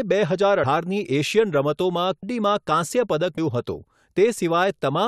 બે હજાર અઢારની એશિયન રમતોમાં કબડ્ડીમાં કાંસ્ય પદક મળ્યું હતું, તે સિવાય તમામ